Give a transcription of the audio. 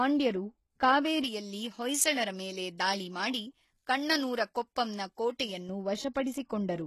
ಪಾಂಡ್ಯರು ಕಾವೇರಿಯಲ್ಲಿ ಹೊಯ್ಸಳರ ಮೇಲೆ ದಾಳಿ ಮಾಡಿ ಕಣ್ಣನೂರ ಕೊಪ್ಪಂನ ಕೋಟೆಯನ್ನು ವಶಪಡಿಸಿಕೊಂಡರು.